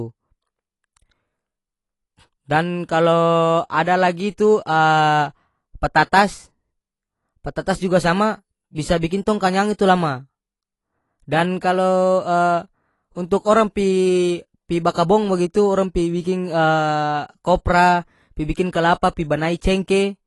dan kalo ada lagi tu patatas- patatas juga sama bisa bikin tong kanyang itu lama dan kalo untuk orang pi- pi bakabong bagitu orang pi biking kopra pi bikin kalapa pi banai cengke